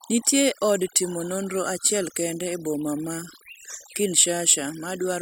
nitie od timo nonro achiel kende e boma ma kinshasha ma dwarore